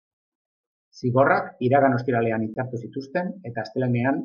Zigorrak iragan ostiralean hitzartu zituzten, eta astelehenean